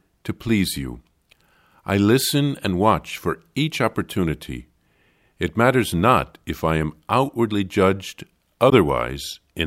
to please you? I listen and watch for each opportunity. It matters not if I am outwardly judged otherwise in